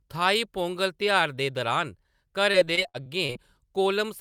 Thai Pongal तेहार दे दुरान घरै दे अग्गें कोलम